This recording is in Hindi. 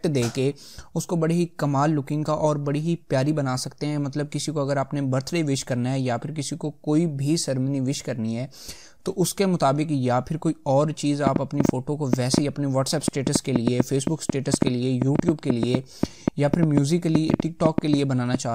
दे के उसको बड़ी ही कमाल लुकिंग का और बड़ी ही प्यारी बना सकते हैं मतलब किसी को अगर आपने बर्थडे विश करना है या फिर किसी को कोई भी सेरेमनी विश करनी है तो उसके मुताबिक या फिर कोई और चीज़ आप अपनी फ़ोटो को वैसे ही अपने व्हाट्सएप स्टेटस के लिए फेसबुक स्टेटस के लिए यूट्यूब के लिए या फिर म्यूज़िक के लिए टिकटॉक के लिए बनाना चाह